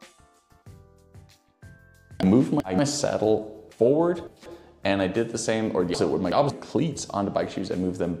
I moved my saddle forward and I did the same or the opposite with my cleats on the bike shoes. I moved them